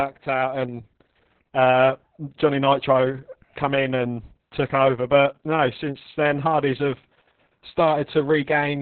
ducked out, and uh, Johnny Nitro come in and took over. But no, since then Hardys have started to regain